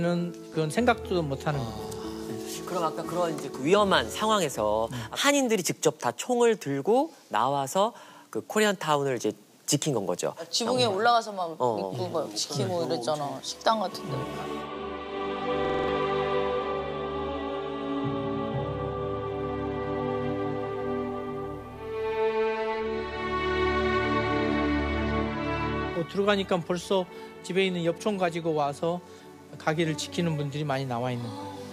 휴대는 그건 생각도 못 하는 거예요. 그럼 아까 그런 이제 그 위험한 상황에서 한인들이 직접 다 총을 들고 나와서 그 코리안 타운을 이제 지킨 건 거죠. 지붕에 올라가서막 어. 어. 입고 막 지키고 네. 이랬잖아. 식당 같은 데. 뭐 들어가니까 벌써 집에 있는 엽총 가지고 와서 가게를 지키는 분들이 많이 나와 있는 거예요.